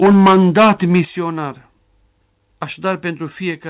un mandat misionar. Așadar, pentru fiecare